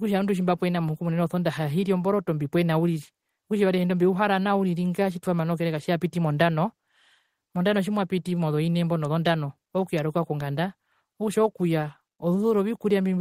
okutja oondi tjimbapwena muhukomunene osondaha ami hiri omboroto mbipwena uriri okutja eyuva arihe ndo mbiuhara nao nga tjitwamana okereka tjiyapiti mondano, mondano tjimwapiti mbo mozoine mbo nozondano okuyaruka konganda okutja ookuya ozozuzura ovikuria